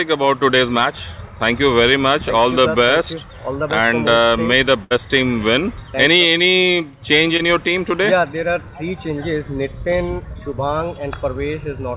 about today's match. Thank you very much. All, you, the All, the best. And uh, may the best team win. any sir. any change in your team today? Yeah, there are three changes. Nitin, Shubhang, and Parvesh is not